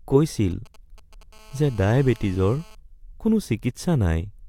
কৈছিল যে ডায়েবেটিছৰ কোনো চিকিৎসা নাই।